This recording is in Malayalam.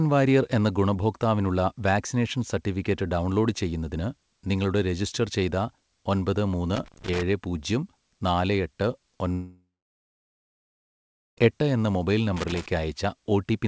വാര്യർ എന്ന ഗുണഭോക്താവിനുള്ള വാക്സിനേഷൻ സർട്ടിഫിക്കറ്റ് ഡൗൺലോഡ് ചെയ്യുന്നതിന്, നിങ്ങളുടെ രജിസ്റ്റർ ചെയ്ത ഒൻപത് മൂന്ന് ഏഴ് പൂജ്യം നാല് എട്ട് എട്ട് എന്ന മൊബൈൽ നമ്പറിലേക്ക് അയച്ച ഒ ടി പി